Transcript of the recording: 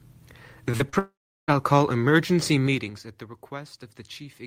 The President shall call emergency meetings at the request of the Chief